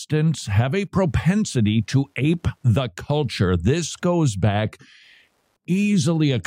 have a propensity to ape the culture. This goes back easily a